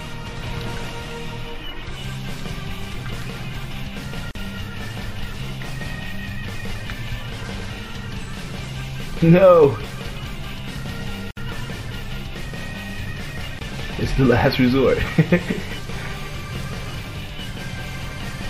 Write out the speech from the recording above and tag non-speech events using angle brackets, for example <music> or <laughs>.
No. It's the last resort. <laughs>